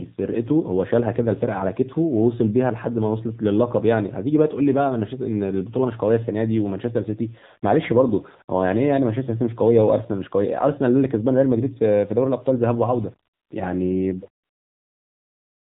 فرقته هو شالها كده الفرقه على كتفه ووصل بيها لحد ما وصلت للقب يعني هتيجي بقى تقول لي بقى مانشستر ان البطوله مش قويه السنه دي ومانشستر سيتي معلش برضو هو يعني ايه يعني مانشستر سيتي مش قويه وارسنال مش قويه ارسنال اللي كسبان ريال مدريد في في دوري الابطال ذهاب وعوده يعني